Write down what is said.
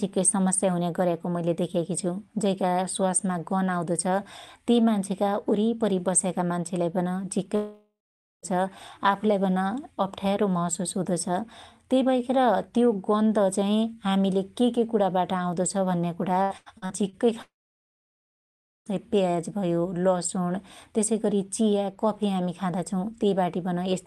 झीक्कै समस्या हुने गर्याको मुईले देख्याकी छु । जैका स्वासमा गन आउदो छ त्यइ मान्छेका वरीपरि बस्याका मान्छलाई पन झीक्कै छ । आफुलाई पन अप्ठ्यारो महशुस हुदो छ । त्यई भैखेर त्यो गन्ध चाहि हामिले के के कुणा बाट आउदो छ भन्याकुणा अझक्कै जसै प्याज भयो, लसुण, त्यसैगरी चिया ,कफि ,हामी खादा छौ । त्यइबाटी पन यस्ता